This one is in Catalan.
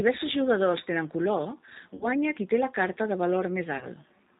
diversos jugadors tenen color, guanya qui té la carta de valor més alt.